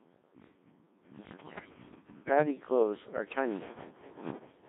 Bady clothes are tiny.